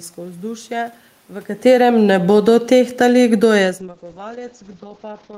vzdušje, v katerem ne bodo tehtali, kdo je zmagovalec, kdo pa